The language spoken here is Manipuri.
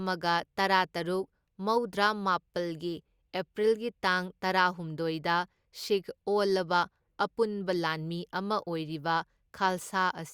ꯑꯃꯒ ꯇꯔꯥꯇꯔꯨꯛ ꯃꯧꯗ꯭ꯔꯥꯃꯥꯄꯜꯒꯤ ꯑꯦꯄ꯭ꯔꯤꯜꯒꯤ ꯇꯥꯡ ꯇꯔꯥꯍꯨꯝꯗꯣꯢꯗ ꯁꯤꯈ ꯑꯣꯜꯂꯕ ꯑꯄꯨꯟꯕ ꯂꯥꯟꯃꯤ ꯑꯃ ꯑꯣꯏꯔꯤꯕ ꯈꯥꯜꯁꯥ